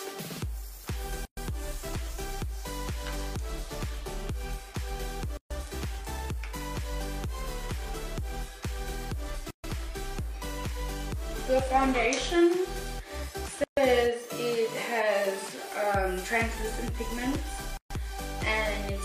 The foundation says it has um, translucent pigments and it's